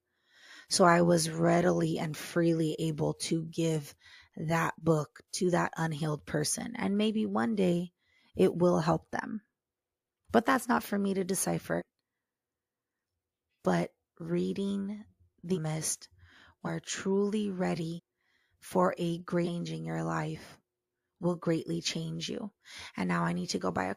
So I was readily and freely able to give that book to that unhealed person. And maybe one day it will help them. But that's not for me to decipher, But reading The Alchemist are truly ready for a great change in your life will greatly change you. And now I need to go buy a